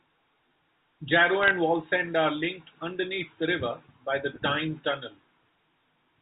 Jarrow and Wallsend are linked underneath the river by the Tyne Tunnel.